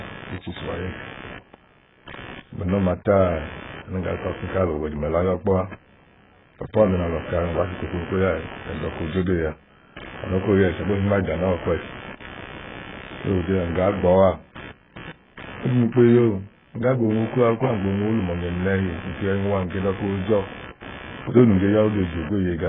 which is waec. Abun l'ọọma taa anun gaa t'upa kum kaa lọwọjumẹla yọọ kpọọpapa ọda n'alọ kaa ngbẹla k'eko kunu ku ya ẹẹ kan dọkoo j'odee a ano koo yes amoo himmai danọọ okwẹi so odee a nga gbọọa, ojum ikpeyi on ngaa gboo nwu uklọ a uklọ a nga gboo nwua olum ọnyẹ nẹhi, nke yọi nwu a nke dọkoo jọọ ekodoodu nun ge yaa oge j'ogweeye